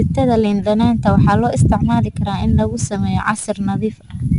Fruitada liin dhanaanta waxaa loo isticmaali karaa in lagu sameeyo casiir nadiif ah.